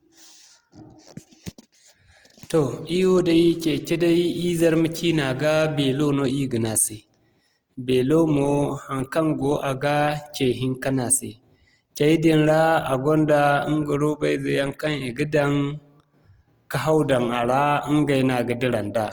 Toh ir wo day, cece day ir Zarma ciina ga, beelo no ir ga ne a se. Beelo mo haŋkaŋ go a ga cee hiŋka no a se. Cay din ra, a gonda ɲga rooba ize yaŋ kaŋ i ga daŋ, ka haw daŋ a ra ɲgay no a ga dira nda